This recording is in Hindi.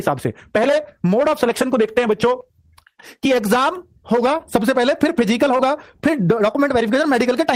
हिसाब से पहले मोड ऑफ सिलेक्शन को देखते हैं बच्चों कि एग्जाम होगा सबसे पहले फिर फिजिकल होगा फिर डॉक्यूमेंट वेरिफिकेशन मेडिकल के